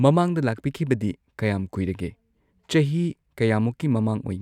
ꯃꯃꯥꯡꯗ ꯂꯥꯛꯄꯤꯈꯤꯕꯗꯤ ꯀꯌꯥꯝ ꯀꯨꯏꯔꯒꯦ ꯆꯍꯤ ꯀꯌꯥꯃꯨꯛꯀꯤ ꯃꯃꯥꯡ ꯑꯣꯏꯅꯤ